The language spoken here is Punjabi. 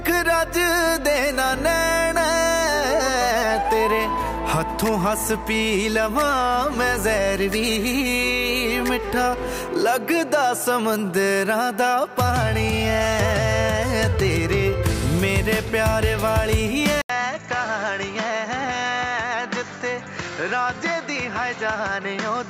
ਰੱਜ ਦੇਣਾ ਨੈਣ ਤੇਰੇ ਹੱਥੋਂ ਹੱਸ ਪੀ ਲਵਾਂ ਮੈਂ ਜ਼ਹਿਰ ਵੀ ਮਿੱਠਾ ਲੱਗਦਾ ਸਮੁੰਦਰਾਂ ਦਾ ਪਾਣੀ ਐ ਤੇਰੇ ਮੇਰੇ ਪਿਆਰ ਵਾਲੀ ਐ ਕਹਾਣੀ ਐ ਜਿੱਥੇ ਰਾਜੇ ਦੀ ਹੈ ਜਾਨ